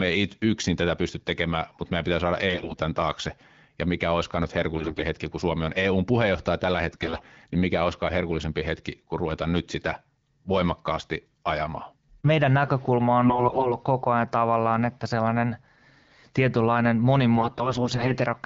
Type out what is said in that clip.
ei yksin tätä pysty tekemään, mutta meidän pitää saada EU tämän taakse – ja mikä olisikaan nyt herkullisempi hetki, kun Suomi on EUn puheenjohtaja tällä hetkellä, niin mikä olisikaan herkullisempi hetki, kun ruvetaan nyt sitä voimakkaasti ajamaan. Meidän näkökulma on ollut, ollut koko ajan tavallaan, että sellainen tietynlainen monimuotoisuus ja